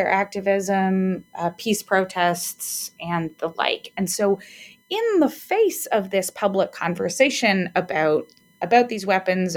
activism, uh, peace protests, and the like. And so, in the face of this public conversation about, about these weapons,